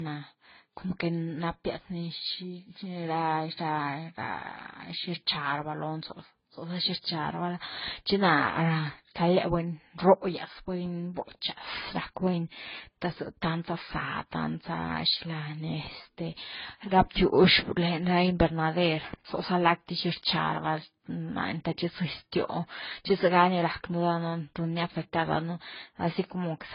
na como que rapias ni xini ra-ra xi rcha rava lony, zo diz xini rcha ra’va chi na stalias buny, brogyas buny, bóchas rack buny te zé tansa zá tanza xila ni este ra btywx lañ ra invernader zoza blacti xi rcha ra’va lani te chi zëzy tion chi zëga ni rack nú danuun run ni afectar danuunu asi como